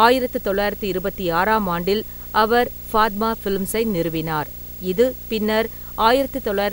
ஆயிரத்து தொள்ளாயிரத்து இருபத்தி ஆறாம் ஆண்டில், அவர் ஃபாத்மா ஃபிலிம்ஸை நிறுவினார், இது பின்னர் ஆயிரத்து தொள்ளாயிரத்து